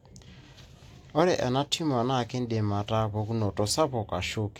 ore ena tumor na kindim ata pukunoto sapuk ashu